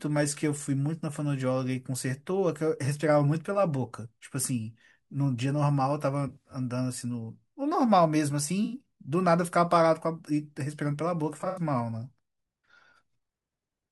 mas que eu fui muito na fonoaudióloga e consertou, é que eu respirava muito pela boca. Tipo assim, num dia normal, eu tava andando assim no, no normal mesmo, assim, do nada eu ficava parado com a- e respirando pela boca faz mal, né?